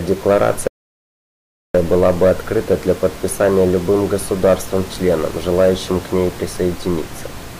декларация была бы открыта для подписания любым государством-членом, желающим к ней присоединиться.